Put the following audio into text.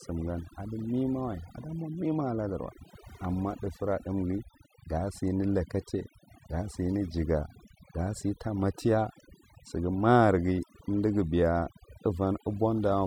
sim gah adi me mawa afa mo mihma alada wam anna thu’fura thu mghi ga sime lakatai, ga sine jaga, ga siyye matiya, siguh mahkirghi umdugh bey uva a bohdah